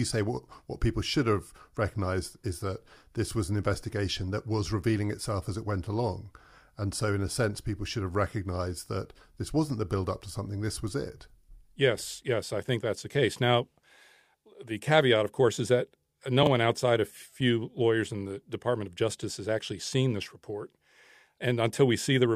say what what people should have recognised is that this was an investigation that was revealing itself as it went along, and so in a sense, people should have recognised that this wasn't the build up to something. This was it. Yes, yes, I think that's the case. Now, the caveat, of course, is that no one outside a few lawyers in the Department of Justice has actually seen this report and until we see the